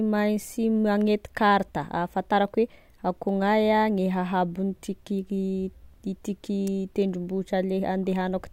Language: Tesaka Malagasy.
mainsy sy mainsy magnety karta ahafantarako hoe aknognaia gne ahabogn'itiky itiky tendrombohitry ale- andehanako